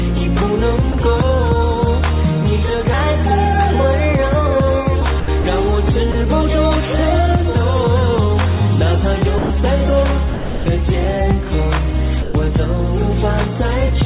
已不能够。